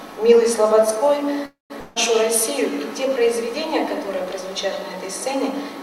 милый Слободской, нашу Россию. И те произведения, которые прозвучат на этой сцене,